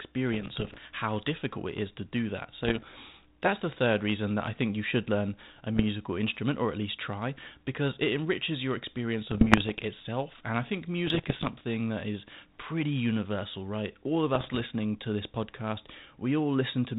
experience of how difficult it is to do that so that's the third reason that I think you should learn a musical instrument, or at least try, because it enriches your experience of music itself. And I think music is something that is pretty universal, right? All of us listening to this podcast, we all listen to